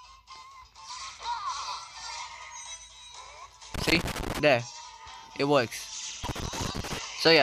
See? There. It works. So yeah.